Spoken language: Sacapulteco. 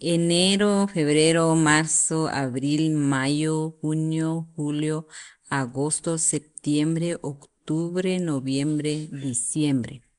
enero, febrero, marzo, abril, mayo, junio, julio, septiembre, octubre, noviembre, diciembre.